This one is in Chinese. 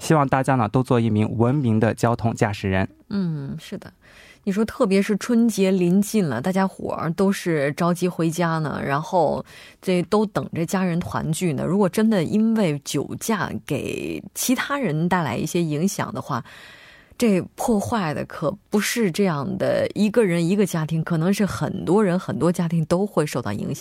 希望大家呢都做。做一名文明的交通驾驶人。嗯，是的，你说，特别是春节临近了，大家伙儿都是着急回家呢，然后这都等着家人团聚呢。如果真的因为酒驾给其他人带来一些影响的话，这破坏的可不是这样的一个人一个家庭，可能是很多人很多家庭都会受到影